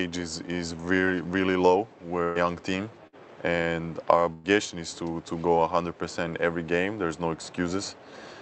age is is really really low. We're a young team, and our obligation is to to go 100% every game. There's no excuses.